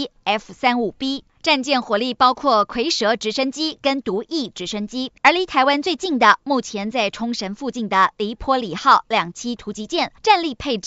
F 三五 B。战舰火力包括蝰蛇直升机跟毒翼直升机，而离台湾最近的，目前在冲绳附近的离坡里号两栖突击舰。战力配